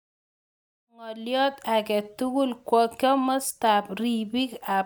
Ikoite ng'alyo age tugul kwo kimosta ab ribik ab